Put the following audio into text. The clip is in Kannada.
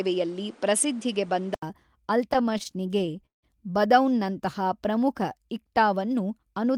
ಸೇವೆಯಲ್ಲಿ ಪ್ರಸಿದ್ಧಿಗೆ ಬಂದ ಅಲ್ತಮಷ್‌ನಿಗೆ ಬದೌನ್‌ನಂತಹ ಪ್ರಮುಖ ಇಕ್ಟಾವನ್ನು